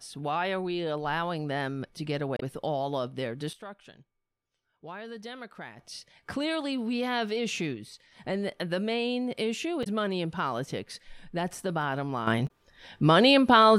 Why are we allowing them to get away with all of their destruction? Why are the Democrats? Clearly, we have issues. And the main issue is money in politics. That's the bottom line. Money in politics